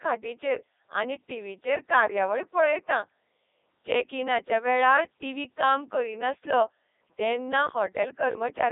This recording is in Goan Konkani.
खाटीचेर आनी टिवीचेर कार्यावळी पळयतां. चेक इनाच्या वेळार टिवी काम करीनासलो तेन्ना हॉटेल कर्मचाऱ्यांनी